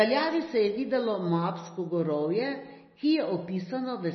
daljavi se je videlo Moabsko gorovje, ki je opisano v